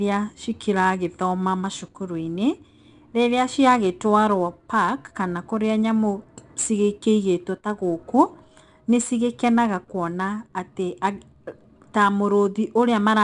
iria cikĩragĩthoma macukuru-inĩ, rĩrĩa ciagĩtwarwo paki kana kũrĩa nyamũ cigĩkĩigĩtwo ta gũkũ, nĩ cigĩkenaga kuona atĩ ta mũrũthi ũrĩa